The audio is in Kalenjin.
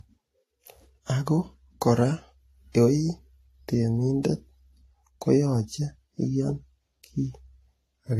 Ako kora yan i temindet koyache iyan kiit age